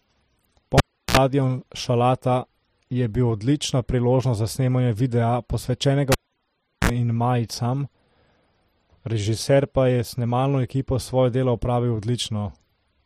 stadion Šalata je bila odlična priložnost za snemanje videa, posvečenega in majicam, režiser pa je s snemalno ekipo svoje delo opravil odlično.